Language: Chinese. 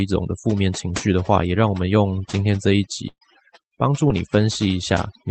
一种的负面情绪的话，也让我们用今天这一集。帮助你分析一下，